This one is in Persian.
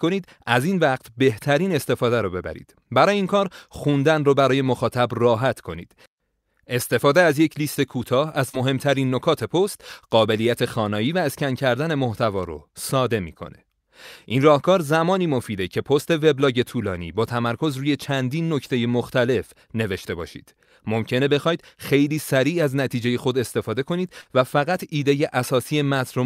کنید از این وقت بهترین استفاده رو ببرید برای این کار خوندن رو برای مخاطب راحت کنید استفاده از یک لیست کوتاه از مهمترین نکات پست قابلیت خانایی و اسکن کردن محتوا رو ساده میکنه این راهکار زمانی مفیده که پست وبلاگ طولانی با تمرکز روی چندین نکته مختلف نوشته باشید. ممکنه بخواید خیلی سریع از نتیجه خود استفاده کنید و فقط ایده اساسی متن رو